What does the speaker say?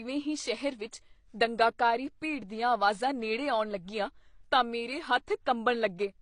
ਜਿਵੇਂ ਹੀ ਸ਼ਹਿਰ ਵਿੱਚ ਦੰਗਾਕਾਰੀ ਭੀੜ ਦੀਆਂ ਆਵਾਜ਼ਾਂ ਨੇੜੇ ਆਉਣ ਲੱਗੀਆਂ, ਤਾਂ ਮੇਰੇ ਹੱਥ ਕੰਬਣ ਲੱਗੇ।